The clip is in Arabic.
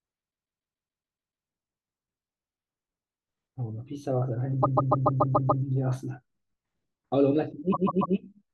هو مفيش 97 دي أصلا اقولهم لك تاني